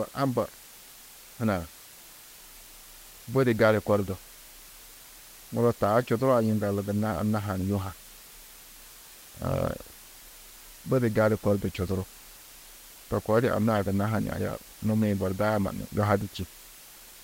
amba hunã budi gali kor du muro taa čudurã yiŋgaldu gunna anna-ã ha ni yuha. budi gali kor du čuduru. To koo di anna-ã gunna ha ni aya numi-ĩ Bordaa mannu yuhadî čî,